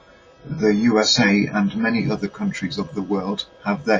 The USA and many other countries of the world have their